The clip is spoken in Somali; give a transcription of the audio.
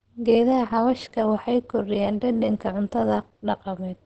Geedaha xawaashka waxay kordhiyaan dhadhanka cuntada dhaqameed.